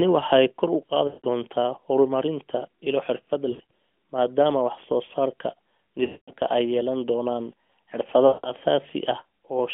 waxay kor u qaadi doontaa horumarinta ilo xirfad leh maadaama wax soo saarka nidaamka ay yeelan doonaan xirfado aasaasi ah oo